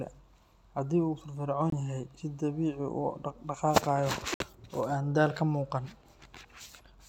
haddii uu firfircoon yahay, si dabiici ah u dhaqaaqayo oo aan daal ka muuqan,